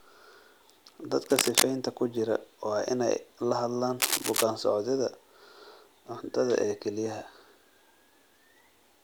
Dadka sifaynta sifaynta ku jira waa inay la hadlaan bukaan-socodyada cuntada ee kelyaha.